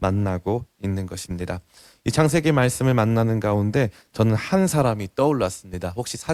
만나고 있는 것입니다. 이 창세기 말씀을 만나는 가운데 저는 한 사람이 떠올랐습니다. 혹시